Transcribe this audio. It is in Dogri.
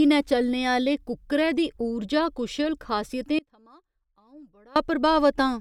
ने चलने आह्‌ले कुक्करै दी उर्जा कुशल खासियतें बड़ा प्रभावत आं।